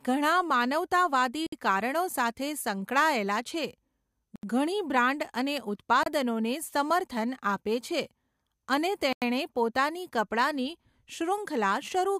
ઘણા માનવતાવાદી કારણો સાથે સંકળાયેલા છે, ઘણી બ્રાન્ડ અને ઉત્પાદનોને સમર્થન આપે છે અને તેણે પોતાની કપડાની શ્રુંખલા શરૂ